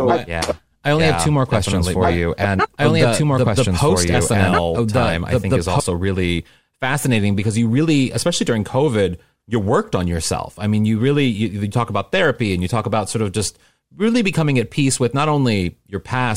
So Yeah. Yeah, definitely. Well, I, I only have two more questions for you. And uh, the the the post SNL time I think is also really fascinating because you really especially during COVID, you worked on yourself. I mean, you really you, you talk about therapy and you talk about sort of just really becoming at peace with not only your past